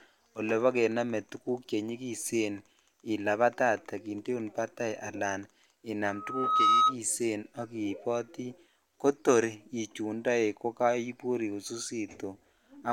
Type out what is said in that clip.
olekinone tuguk che nyikisen ilabatatee kindeun tuguk chenyikisen ak kindeun batai alan inam tuguk chenyikisen ak iboti ko tor ichutoi ko kaibur iususitu ak